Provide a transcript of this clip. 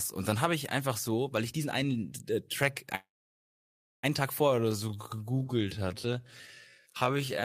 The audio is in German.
Und dann habe ich einfach so, weil ich diesen einen äh, Track einen Tag vorher oder so gegoogelt hatte, habe ich einfach nur so irgendwie